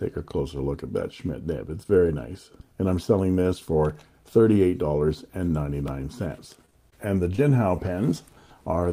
take a closer look at that Schmidt nib. It's very nice. And I'm selling this for $38.99. And the Jinhao pens are